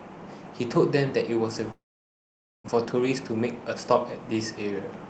he told them that it was for tourists to make a stop at this area